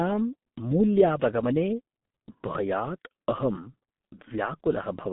मूल्यावगमने भयात् अहं व्याकुलः